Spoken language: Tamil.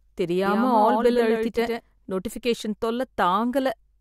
தெரியாம ஆல் பெல் அழுத்திட்டேன், நோட்டிஃபிகேஷன் தொல்ல தாங்கல